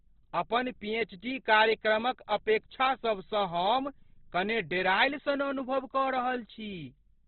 अपन पीएचडी कार्यक्रमक अपेक्षासभसँ हम कने डेरायल सन अनुभव कऽ रहल छी।